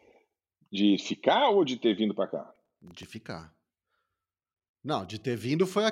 De ficar ou de ter vindo para cá? De ficar. Não, de ter vindo foi